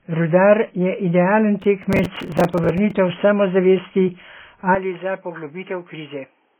Rudar je idealen tekmec za povrnitev samozavesti ali za poglobitev krize!